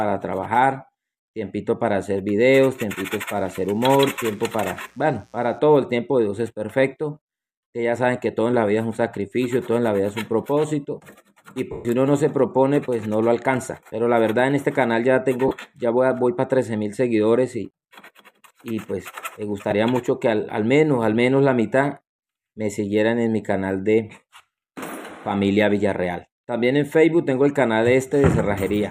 para trabajar tiempito para hacer videos, tiempitos para hacer humor, tiempo para, bueno, para todo el tiempo de Dios es perfecto. Que ya saben que todo en la vida es un sacrificio, todo en la vida es un propósito. Y pues si uno no se propone, pues no lo alcanza. Pero la verdad en este canal ya tengo, ya voy, voy para 13 mil seguidores y, y pues me gustaría mucho que al, menos, al menos la mitad me siguieran en mi canal de Familia Villarreal. También en Facebook tengo el canal de este de Cerrajería.